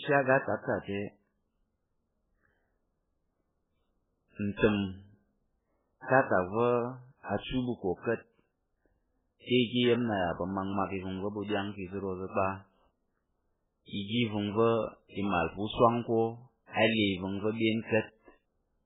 ashe oga atak te, ntəm ká̱ atak va̱ achu ka̱ ka̱t te oga iya̱m nna yà pa̱ makmak ivəngva̱ ɓu ɗyang ka̱ ìzər. oza̱ kpa oga ivəngva̱ mal pa̱ u swang ko a le ivəngva̱ byen ka̱t